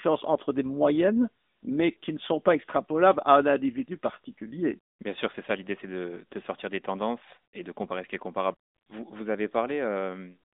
différences entre des moyennes mais qui ne sont pas extrapolables à un individu particulier. Bien sûr, c'est ça. L'idée, c'est de, sortir des tendances et de comparer ce qui est comparable. Vous, avez parlé euh,